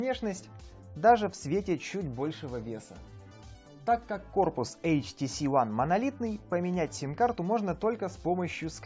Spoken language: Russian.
внешность, даже в свете чуть большего веса. Так как корпус HTC One монолитный, поменять сим-карту можно только с помощью